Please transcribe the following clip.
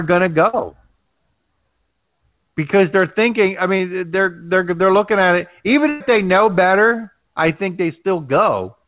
going to go. Because they're thinking, I mean, they're they're they're looking at it. Even if they know better, I think they still go